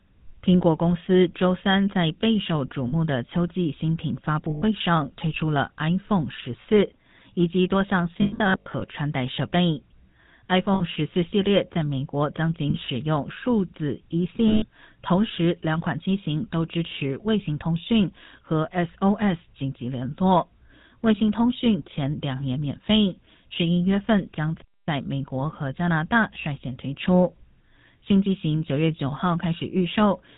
苹果公司周三在备受瞩目的秋季新品发布会上推出了 iPhone 十四以及多项新的可穿戴设备。iPhone 十四系列在美国将仅使用数字 eSIM，同时两款机型都支持卫星通讯和 SOS 紧急联络。卫星通讯前两年免费，十一月份将在美国和加拿大率先推出。新机型九月九号开始预售，